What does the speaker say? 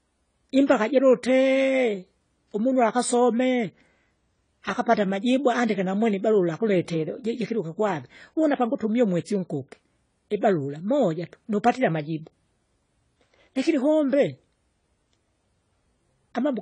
imbaka jilutee, umunu akasome, akapate amajibu andike namwene namwene ibarura kuletere jijikuke kwve, wonapa ngutumie umwesi unkuke ibarura moja, nupatile amajibu. Lakini kumbe, amambo